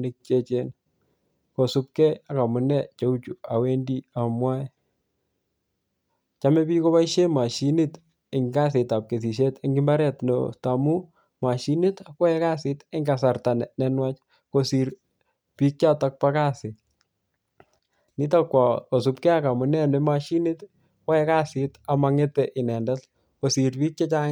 cheechen kosupkee ak amunee cheuchu owendi amwae chome biik koboishen moshinit en kasitab kesishet en mbaret neoo tamuni moshiniti koyoe kasiten kasarta nenwach kosir biik chotok bo kasi nitok kokosupkee ak amune ne moshinit koyoe kasit amongete inendet kosir biik chechang